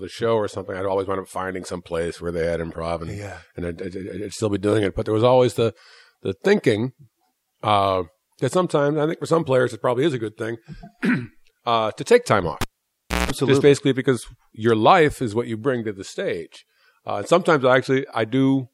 a show or something, I'd always wind up finding some place where they had improv, and yeah. and I'd, I'd, I'd still be doing it. But there was always the the thinking uh, that sometimes I think for some players it probably is a good thing uh, to take time off. absolutely. Just basically because your life is what you bring to the stage. Uh, and sometimes I actually I do